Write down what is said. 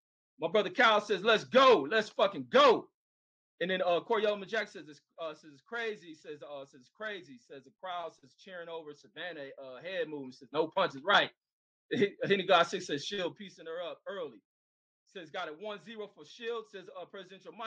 My brother Kyle says, "Let's go. Let's fucking go." And then uh, Corey Yeoman Jack says this uh, says crazy, says uh, says crazy, says the crowd says cheering over Savannah uh, head movement, says no punches, right. Henny God Six says Shield piecing her up early. Says got it 1-0 for Shield, says uh, Presidential